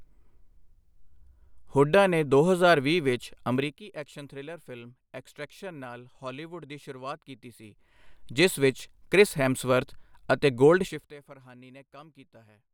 ਹੁੱਡਾ ਨੇ ਦੋ ਹਜ਼ਾਰ ਵੀਹ ਵਿੱਚ ਅਮਰੀਕੀ ਐਕਸ਼ਨ ਥ੍ਰਿਲਰ ਫਿਲਮ 'ਐਕਸਟ੍ਰੈਕਸ਼ਨ' ਨਾਲ ਹਾਲੀਵੁੱਡ ਦੀ ਸ਼ੁਰੂਆਤ ਕੀਤੀ ਸੀ, ਜਿਸ ਵਿੱਚ ਕ੍ਰਿਸ ਹੈਮਸਵਰਥ ਅਤੇ ਗੋਲਡਸ਼ਿਫਤੇ ਫਰਹਾਨੀ ਨੇ ਕੰਮ ਕੀਤਾ ਹੈ।